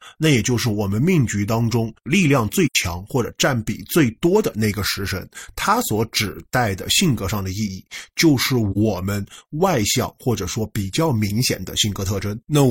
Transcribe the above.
那也就是我们命局当中力量最强或者占比最多的那个食神，它所指代的性格上的意义，就是我们外向或者说比较明显的性格特征。那我